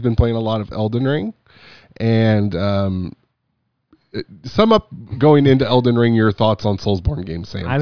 been playing a lot of Elden Ring. And um, uh, sum up going into Elden Ring your thoughts on Soulsborne games, Sam. I was going